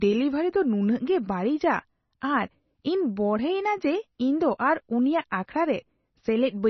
delivery ᱫᱚ ᱱᱩᱱᱟᱹᱜ ᱜᱮ ᱵᱟᱹᱲᱤᱡᱼᱟ ᱟᱨ ᱤᱧ ᱵᱚᱲᱦᱮᱭᱮᱱᱟ ᱡᱮ ᱤᱧᱫᱚ ᱟᱨ ᱩᱱᱤᱭᱟᱜ ᱟᱠᱷᱟᱲᱟ ᱨᱮ ᱥᱮᱞᱮᱫᱚ